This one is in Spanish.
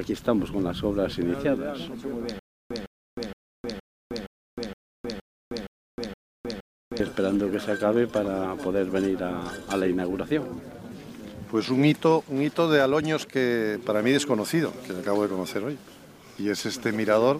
aquí estamos con las obras iniciadas. esperando que se acabe para poder venir a la inauguración. Pues un hito, un hito de Aloños que para mí desconocido, que acabo de conocer hoy. Y es este mirador